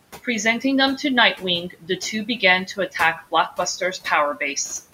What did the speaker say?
Presenting them to Nightwing, the two began to attack Blockbuster's powerbase.